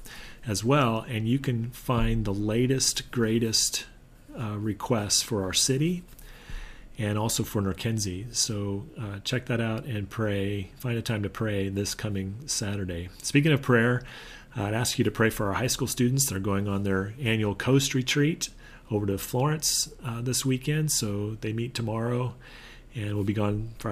as well, and you can find the latest, greatest uh, requests for our city and also for Norkenzie. So uh, check that out and pray. Find a time to pray this coming Saturday. Speaking of prayer, uh, I'd ask you to pray for our high school students. They're going on their annual coast retreat over to Florence uh, this weekend. So they meet tomorrow and will be gone Friday,